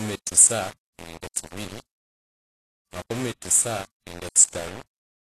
tisa nende tsivili makhumi tisa nende nende